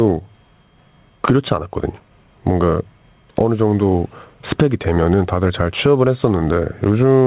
해도 그렇지 않았거든요. 뭔가 어느 정도 스펙이 되면은 다들 잘 취업을 했었는데 요즘은